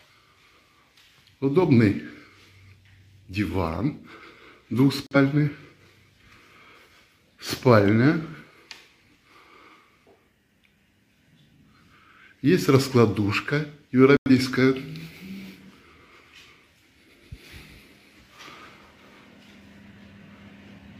удобный диван двухспальный, спальня, Есть раскладушка европейская.